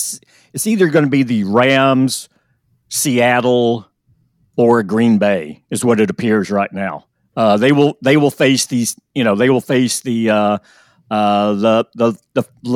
it's either going to be the Rams, Seattle, or Green Bay is what it appears right now. Uh, they will they will face these you know they will face the uh, uh, the, the the